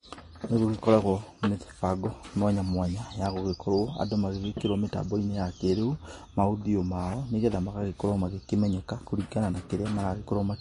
Nĩgũgĩkoragwo na mĩbango mwanya mwanya ya gũgĩkorwo andũ magĩgĩkĩrwo mĩbango-inĩ ya kĩrĩu, ma audio mao nĩgetha magagĩkorwo magĩkĩmenyeka kũringana na kĩrĩa maragĩkorwo